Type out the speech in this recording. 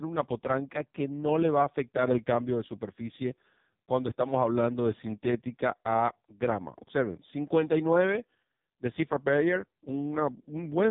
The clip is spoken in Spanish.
una potranca que no le va a afectar el cambio de superficie cuando estamos hablando de sintética a grama. Observen, 59 de Cifra Bayer, un buen